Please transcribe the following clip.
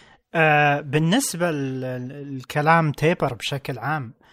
آه بالنسبة للكلام تيبر بشكل عام